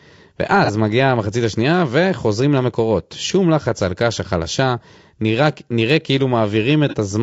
ואז מגיעה המחצית השנייה וחוזרים למקורות. שום לחץ על קאש החלשה, נראה, נראה כאילו מעבירים את הזמן